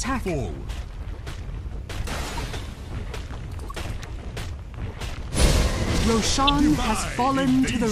attack. Forward. Roshan has fallen to the